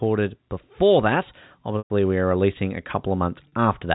recorded before that. Obviously, we are releasing a couple of months after that.